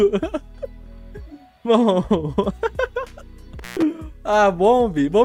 Bom. a Bomb. Bomb